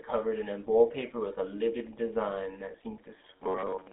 covered in a wallpaper with a livid design that seemed to swirl and